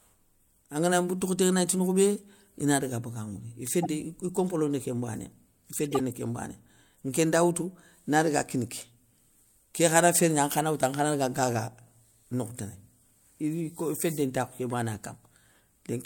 Angana mboute khoté nganagni ti nokhou bé, inadaga baga nŋwouré, ifédé, i komploni kén nbanéya, ifédé ni kén mbanéya. Nkén nda woutou, nada kini ké, ké kha na fér gna ankha na woutou ankha na daga gaga nokhou tanay, i ko i fédé ntakhou ké bana kama, lénki